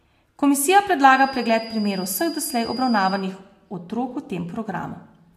Komisija predlaga pregled primerov vseh doslej obravnavanih otrok v tem programu.